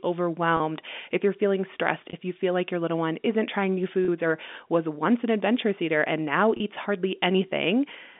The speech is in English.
overwhelmed, if you're feeling stressed, if you feel like your little one isn't trying new foods or was once an adventurous eater and now eats hardly anything,